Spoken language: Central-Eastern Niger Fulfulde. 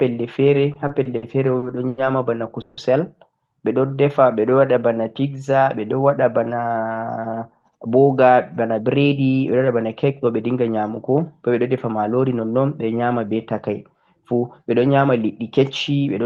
pelle fe're, ha pelle fe're bo ɓe ɗo nyama bana kusel, ɓe ɗo defa, ɓe ɗo waɗa bana pizza, ɓe ɗo waɗa bana bugger, bana breadi, ɓe ɗo waɗa bana cake ɗo ɓe dinga nyamugo, bo ɓe ɗo defa malori nonnan ɓe dinga nyamugo ɓe nyama be takai fu, ɓe ɗo nyama liɗɗi kecci ɓe ɗo